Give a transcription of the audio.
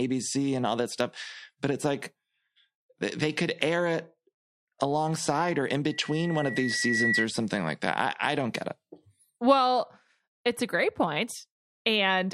ABC and all that stuff, but it's like they could air it alongside or in between one of these seasons or something like that. I, I don't get it. Well, it's a great And